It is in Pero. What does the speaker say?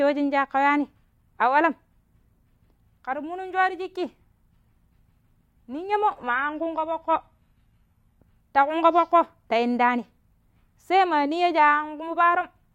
we shinji ywaani a walam, ƙera nunung sho̱o̱ ti shiukki ninya̱ mo maa an kungƙo fo̱ƙƙo̱ ta kungƙo foƙƙo ta e̱ndani, sai maa ninya̱ shi an ƙuma paarom,